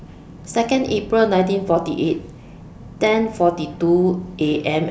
Second April nineteen forty eight ten forty two A M